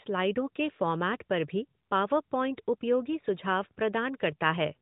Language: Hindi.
स्लाइडों के फ़ॉर्मेट पर भी पॉवर पॉइंट उपयोगी सुझाव प्रदान करता है।